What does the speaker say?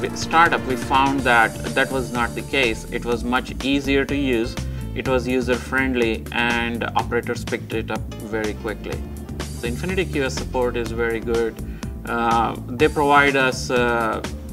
startup, we found that that was not the case. It was much easier to use, it was user friendly, and operators picked it up very quickly. The Infinity QS support is very good. Uh, they provide us uh,